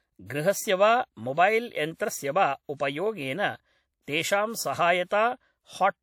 गृहस्य वा मोबैल् यन्त्रस्य वा उपयोगेन तेषां सहायता